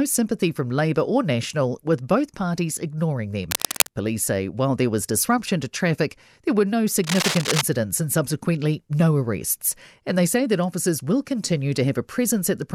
sympathy from Labour or National, with both parties ignoring them. Police say while there was disruption to traffic, there were no significant incidents and subsequently no arrests. And they say that officers will continue to have a presence at the